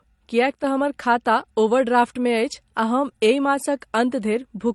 किएकतँ हमर खाता ओवरड्राफ्टमे अछि आ हम एहि मासक अन्त धरि